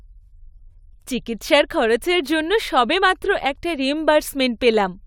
চিকিৎসার খরচের জন্য সবেমাত্র একটা রিইম্বার্সমেন্ট পেলাম।